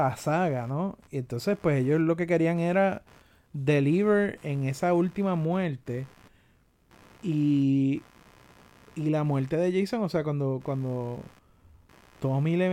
la saga, ¿no? Y entonces, pues ellos lo que querían era deliver en esa última muerte y, y la muerte de Jason, o sea, cuando, cuando Tommy le